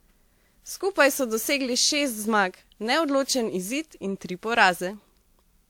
Skupaj so dosegli šest zmag, neodločen izid in tri poraze.